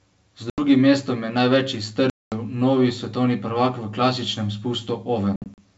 Z drugim mestom je največ iztržil novi svetovni prvak v klasičnem spustu Oven.